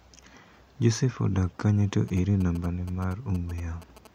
Joseph odak kanye to ere nambane mar ong'ue yamo.